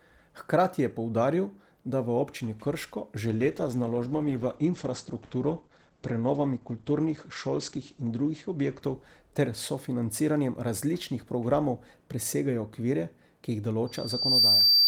Hkrati je poudaril, da v Občini Krško že leta z naložbami v infrastrukturo, prenovami kulturnih, šolskih in drugih objektov ter sofinanciranjem različnih programov presegajo okvire, ki jih določa zakonodaja.